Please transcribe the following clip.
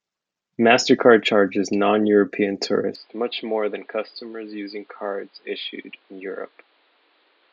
MasterCard charges non-European tourists much more than customers using cards issued in Europe.